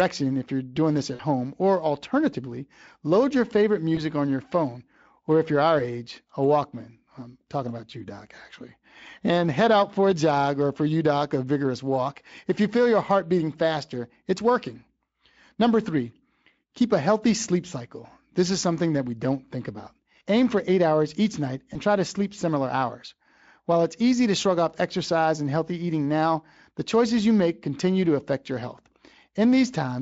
direction if you're doing this at home, or alternatively, load your favorite music on your phone, or if you're our age, a Walkman. I'm talking about you, Doc, actually. And head out for a jog, or for you, Doc, a vigorous walk. If you feel your heart beating faster, it's working. Number three, keep a healthy sleep cycle. This is something that we don't think about. Aim for eight hours each night try to sleep similar hours. While it's easy to shrug off exercise and healthy eating now, the choices you make continue to affect your health. In these times,